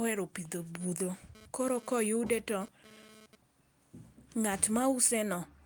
ohero pidho budho koro koyude to ng'at mause no